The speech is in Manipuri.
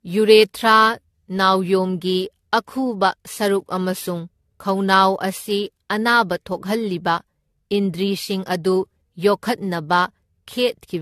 ꯌꯨꯔꯦꯊ꯭ꯔꯥ, ꯅꯥꯎꯌꯣꯝꯒꯤ ꯑꯈꯨꯕ ꯁꯔꯨꯛ ꯑꯃꯁꯨꯡ ꯈꯧꯅꯥꯎ ꯑꯁꯤ ꯑꯅꯥꯕ ꯊꯣꯛꯍꯜꯂꯤꯕ ꯏꯟꯗ꯭ꯔꯤꯁꯤꯡ ꯑꯗꯨ ꯌꯣꯛꯈꯠꯅꯕ ꯈꯦꯠꯈꯤꯕ